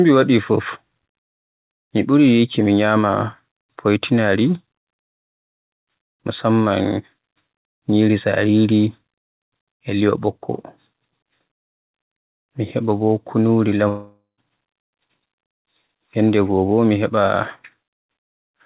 waɗi fuf mi ɓuri yikki mi ñyama foytinaari, musamman nyiri tsariri e li'o ɓokko. Mi heɓa bo kunuuri yanndegoo bo mi heɓa